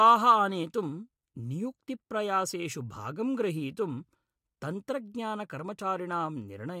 आनेतुं नियुक्तिप्रयासेषु भागं ग्रहीतुं तन्त्रज्ञानकर्मचारिणां निर्णयः